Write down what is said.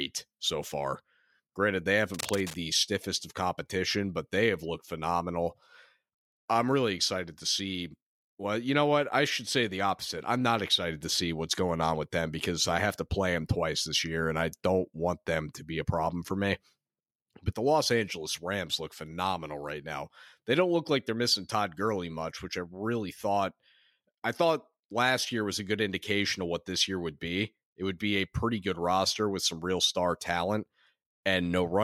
so far. Granted, they haven't played the stiffest of competition, but they have looked phenomenal. I'm really excited to see. Well, you know what? I should say the opposite. I'm not excited to see what's going on with them because I have to play them twice this year, and I don't want them to be a problem for me but the Los Angeles Rams look phenomenal right now. They don't look like they're missing Todd Gurley much, which I really thought. I thought last year was a good indication of what this year would be. It would be a pretty good roster with some real star talent and no running